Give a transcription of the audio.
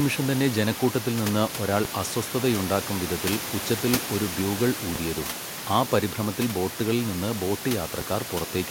നിമിഷം തന്നെ ജനക്കൂട്ടത്തിൽ നിന്ന് ഒരാൾ അസ്വസ്ഥതയുണ്ടാക്കും വിധത്തിൽ ഉച്ചത്തിൽ ഒരു ബ്യൂഗൾ ഊതിയതും, ആ പരിഭ്രമത്തിൽ ബോട്ടുകളിൽ നിന്ന് ബോട്ട് യാത്രക്കാർ പുറത്തേക്ക്